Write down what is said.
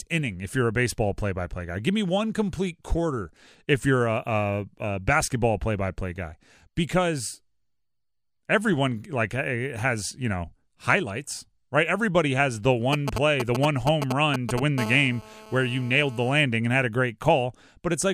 inning if you're a baseball play-by-play guy. Give me one complete quarter if you're a, a, a basketball play-by-play guy, because everyone like has you know highlights right? Everybody has the one play, the one home run to win the game where you nailed the landing and had a great call. But it's like,